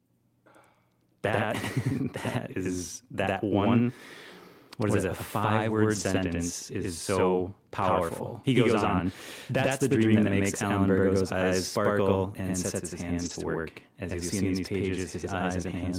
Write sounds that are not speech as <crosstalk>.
That, <laughs> that is that one, what is that? a five word sentence is so powerful. He goes on, that's the dream that makes Alan Bergo's eyes sparkle and sets his hands to work. As you'll see in these pages, his eyes and hands